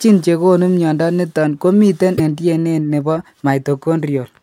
Gene chegonu mnyondo niton komiten en DNA nebo mitochondrial